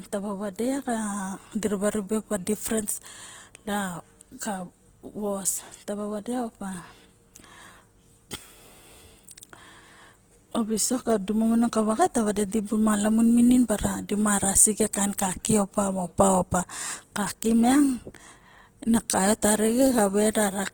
vade opa difrence kavos taba vade opa visok di manong ka vago di malamun minin bara di mara sige kain kain opa opa kaki miang kavot arixen